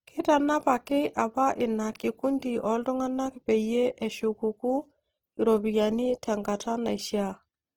Keitanapaki apa ina kikundi oltung'anak peyie eshukuku iropiyiani te nkata naishaa